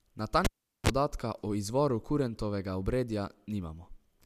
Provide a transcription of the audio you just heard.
Natančnega podatka o izvoru kurentovega obredja nimamo.